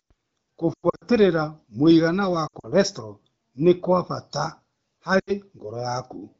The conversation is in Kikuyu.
Kũbuatĩrĩra mũigana wa korecotrol ni kwa bata harĩ ngoro yaku.